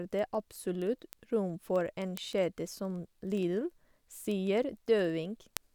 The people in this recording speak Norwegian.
det absolutt rom for en kjede som Lidl, sier Døving.